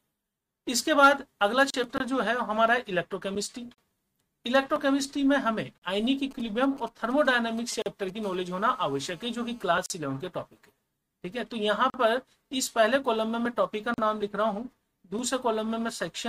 इसके बाद अगला चैप्टर जो है हमारा इलेक्ट्रोकेमिस्ट्री इलेक्ट्रोकेमिस्ट्री में हमें आइनिक इक्विलिब्रियम और थर्मोडायनेमिक्स चैप्टर की नॉलेज होना आवश्यक है जो कि क्लास इलेवन के टॉपिक है ठीक है तो यहाँ पर इस पहले कॉलम में मैं टॉपिक का नाम लिख रहा हूँ दूसरे कॉलम में मैं सेक्शन